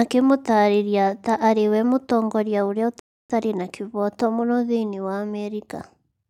Akĩmũtaarĩria ta arĩ we mũtongoria ũrĩa ũtarĩ wa kĩhooto mũno thĩinĩ wa Amerika.